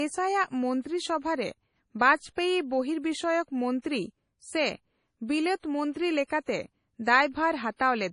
ᱫᱮᱥᱟᱭᱟᱜ ᱢᱚᱱᱛᱨᱤᱥᱚᱵᱷᱟᱨᱮ ᱵᱟᱡᱽᱯᱮᱭᱤ ᱵᱚᱦᱤᱨᱵᱤᱥᱚᱭᱚᱠ ᱢᱚᱱᱛᱨᱤ ᱥᱮ ᱵᱤᱞᱟᱹᱛᱢᱚᱱᱛᱨᱤ ᱞᱮᱠᱟᱛᱮ ᱫᱟᱭᱼᱵᱷᱟᱨ ᱦᱟᱛᱟᱣ ᱞᱮᱫᱟ